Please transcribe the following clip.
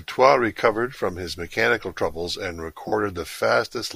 Beltoise recovered from his mechanical troubles and recorded the fastest